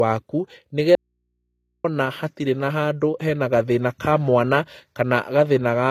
waku nĩgetha ona hatirĩ na handũ hena gathĩna ka mwana kana gathĩna